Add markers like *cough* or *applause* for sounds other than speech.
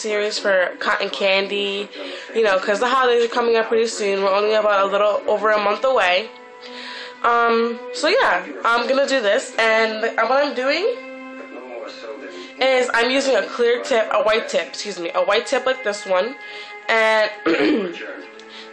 series for cotton candy, you know, because the holidays are coming up pretty soon. We're only about a little over a month away. Um, so yeah, I'm gonna do this, and what I'm doing is I'm using a clear tip, a white tip, excuse me, a white tip like this one, uh, and *clears throat*